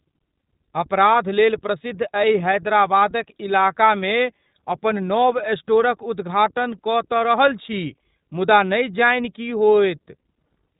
अपराधलेल प्रसिद्ध एहि हैदराबादक इलाकामे अपन नव स्टोरक उद्घाटन कऽ तँ रहल छी मुदा नहि जानि की होयत।